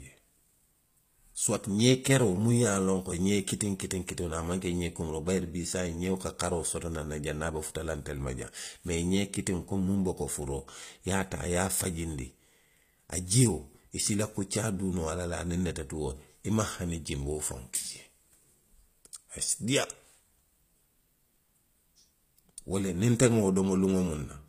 jee. Suwaati ňee keroo muŋ ye a loŋ ko xee kitiŋ, kitiŋ kitiŋo a maŋ ke kumuriŋo ti. bayiri bii saayiŋ ňeo ka karoo soto naŋ ne janniŋ a be futa ntelu ma jaŋ. Mee ňee kitiŋo komi muŋ be ko furoo, i ye a taa, i ye a fajindi, a jio, i si i la kuccaa duu noo a la le. aniŋ netetuo i maŋ hani junboo faŋo ki jee. A si diiyaa, wo de niŋ nte nŋa wo domo luŋo miŋ na,